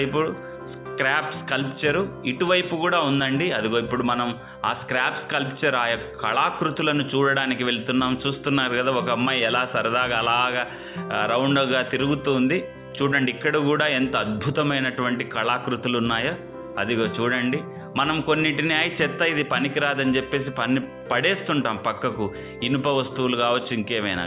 సైపు scrap sculpture ఇటువైపు కూడా ఉందండి అదిగో ఇప్పుడు మనం ఆ స్క్రాప్ స్కల్ప్చర్ ఆ కళాకృతులను చూడడానికి వెళ్తున్నాం చూస్తున్నారు కదా ఒక అమ్మాయి ఎలా సరదాగా అలాగా రౌండ్గా తిరుగుతుంది చూడండి ఇక్కడ కూడా ఎంత అద్భుతమైనటువంటి కళాకృతులు ఉన్నాయో అదిగో చూడండి మనం కొన్నిటిని అయి చెత్త ఇది పనికిరాదని చెప్పేసి పని పడేస్తుంటాం పక్కకు ఇనుప వస్తువులు కావచ్చు ఇంకేమైనా